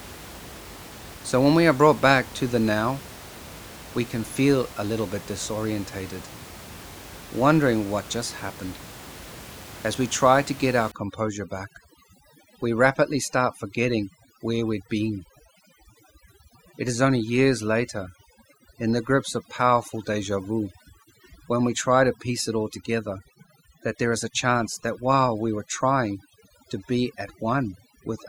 So when we are brought back to the now, we can feel a little bit disorientated, wondering what just happened. As we try to get our composure back, we rapidly start forgetting where we'd been. It is only years later, in the grips of powerful deja vu, when we try to piece it all together, that there is a chance that while we were trying to be at one with